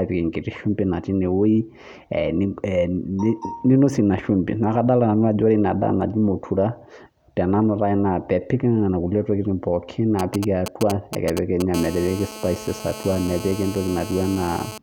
aapik enkiti shumbi natiine wei ninosie ina shumbi naa kadolita nanu ajo ore ina daa natii motura tenanu taa naa peepiki nena kulie tokiting pooki apik atwa neekepiki ometipiki spices atwa nepiki entoki natiu enaa